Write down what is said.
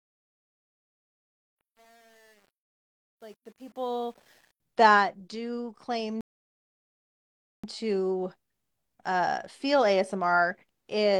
up on it, and they're like the people that do claim to uh, feel ASMR it, eh,